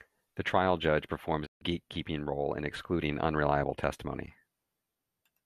The trial judge performs "gatekeeping" role in excluding unreliable testimony.